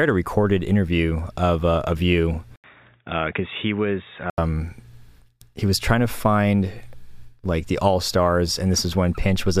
a recorded interview of uh, of you because uh, he was um he was trying to find like the All Stars, and this is when Pinch was a